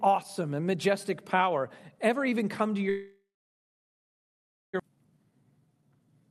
awesome and majestic power ever even come to your